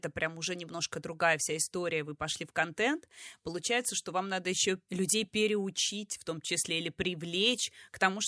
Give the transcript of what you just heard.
прям уже немножко другая вся история, вы пошли в контент, получается, что вам надо еще людей переучить, в том числе, или привлечь к тому,